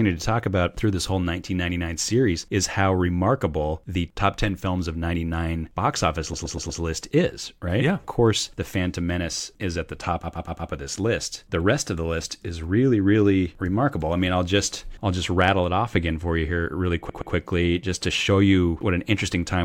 to talk about through this whole 1999 series is how remarkable the top 10 films of 99 box office list is, right? Yeah. Of course, The Phantom Menace is at the top of this list. The rest of the list is really, really remarkable. I mean, I'll just I'll just rattle it off again for you here really quickly, just to show you what an interesting time